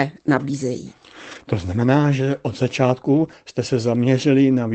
nabízejí. To znamená, že od začátku jste se zaměřili na